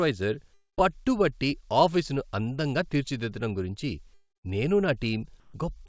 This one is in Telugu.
సూపర్వైజర్ పట్టుబట్టి ఆఫీసును అందంగా తీర్చిదిద్దడం గురించి, నేను, నా టీం గొప్పగా